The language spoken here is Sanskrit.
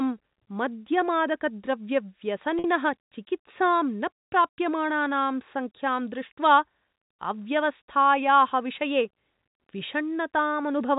मद्यमादकद्रव्यव्यसनिनः चिकित्सां न प्राप्यमाणानां संख्यां दृष्ट्वा अव्यवस्थायाः विषये विषण्णतामनुभवामि